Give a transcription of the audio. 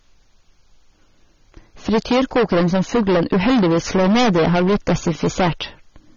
Frityrkokeren som fuglen uheldigvis fløy ned i, har blitt desinfisert.